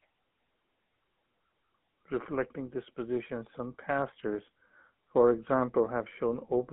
Reflecting this position, some pastors, for example, have shown